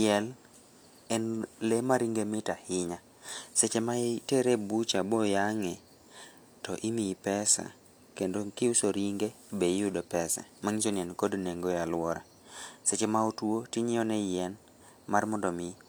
Diel en lee ma ringe mit ahinya, seche ma itere e butcher boyang'e to imiyi pesa kendo kiuso ringe be iyudo pesa manyiso ni en kod nengo e aluora, seche ma otwo to inyieo ne yien mar mondomi